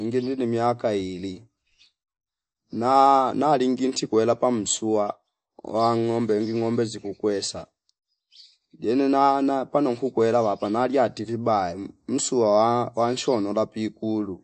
ingilili miaka iili na nalingi mchipwela pamsua wa ngombe ingi ngombe zikukwesa diene na- napano nkukwera wapanadia tivi bahi msuwa wa wanshono lapi kulu